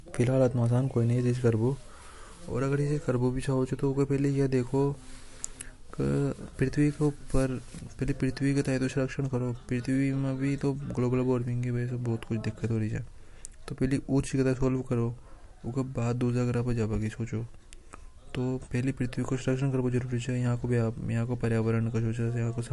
ये कर बो भी चाव तो पहले ये देखो कि पृथ्वी पर पृथ्वी के ऊपर शासन करो पृथ्वी पर भी तो ग्लोबल वार्मिन बढ़ री छोटों पहली चीज का हल करो। ऊके बाद दूसरी जगह जब की सोचो तो पहले पृथ्वी पर शासन करने जरूरी च ऊके बाद दूसरी जगह की